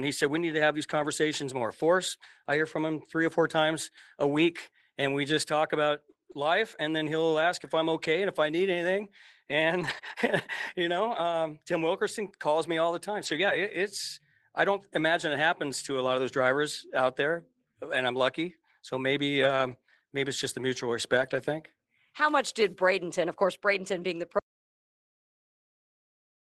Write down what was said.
he said we need to have these conversations more. Force, I hear from him three or four times a week and we just talk about life and then he'll ask if i'm okay and if i need anything and you know um, tim wilkerson calls me all the time so yeah it, it's i don't imagine it happens to a lot of those drivers out there and i'm lucky so maybe um, maybe it's just the mutual respect i think how much did Bradenton, of course, Bradenton being the pro